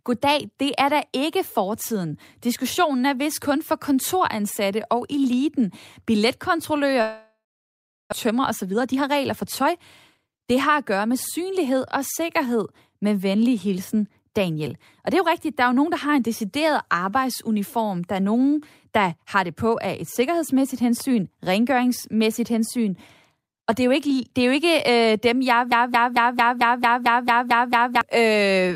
Goddag, det er da ikke fortiden. Diskussionen er vist kun for kontoransatte og eliten. Billetkontrollører, tømmer osv., de har regler for tøj. Det har at gøre med synlighed og sikkerhed. Med venlig hilsen, Daniel. Og det er jo rigtigt, der er jo nogen, der har en decideret arbejdsuniform. Der er nogen, der har det på af et sikkerhedsmæssigt hensyn, rengøringsmæssigt hensyn, og det er jo ikke, det er jo ikke øh, dem, jeg øh,